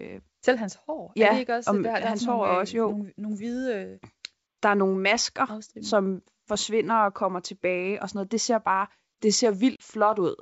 Selv hans hår? Ja, er det ikke også, om, der, der hans hår øh, også, jo. Nogle, nogle hvide... Øh, der er nogle masker, afstemning. som forsvinder og kommer tilbage og sådan noget. Det ser bare, det ser vildt flot ud.